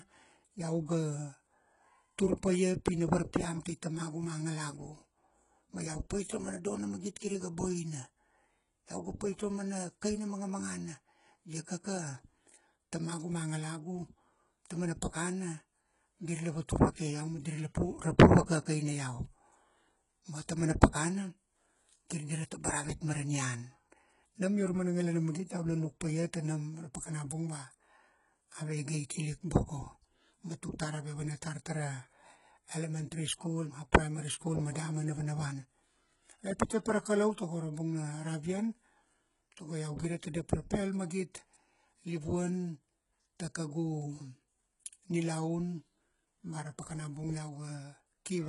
iau ga, tur pa ia pi iauga varpiam taitamagu ma ngalagu. Ma iau pait raumana do na magit kir iga boina. Iau ga pait taumana kaina mangamangana, iakaka tamagu ma ngalagu, taumana pakana dir la vatur vake iau ma dir la rapu vakakaina iau. Ma taumana pakana kir dira tabar avet mara nian. Nam ia ra mana ngalana magit iau la nuk paia tanam ra pakana bung ba, ave ga ikilik boko, ma tuk tar ave vana tar tara elementary school ma primary school ma damana vanavana. Iau pitepa ra Kalou tago ra bung na ravian togo iau gire tadav ra pel magit, livuan ta kaugu nilaun ba ra pakana bung iau ga ki